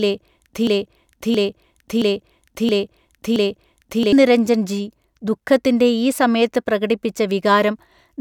രാംനിരഞ്ജന്‍ ജി ദുഃഖത്തിന്റെ ഈ സമയത്ത് പ്രകടിപ്പിച്ച വികാരം